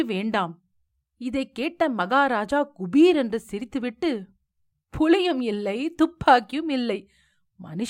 வேண்டாம் இதை கேட்ட மகாராஜா குபீர் என்று சிரித்துவிட்டு புலியும் இல்லை துப்பாக்கியும் இல்லை மனுஷப்